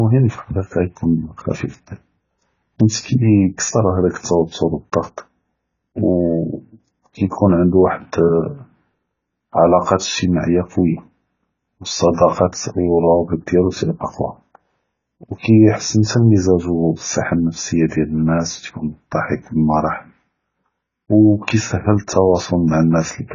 יכון ח’פיף אלצ’ל חית יקדר כיכסר האדאכ אלתותור ו אלד’צ’ט ו או כיכון ענדו וחד עלאקאת אג’תימאעיה קויה, ו אלצדאקאת צבורא ו ראבט דיאלו תיקון אקוה ו כיחסן תא מזאג’ ו אלצהה אלנפסיה דיאל אנאס ו תיקון באלצ’חכ ו אלמרח, ו כיסהל אלתואצול מעא לאנאס לי